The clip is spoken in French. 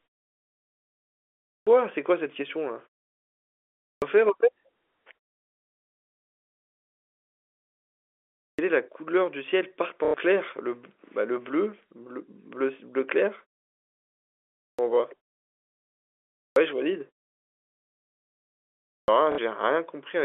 Quoi? C'est quoi cette question là? Refais, refais. Quelle est la couleur du ciel par temps clair? Le, b- bah, le bleu, bleu, bleu, bleu clair? Je renvoie. Ouais, je valide. Alors là, j'ai rien compris à la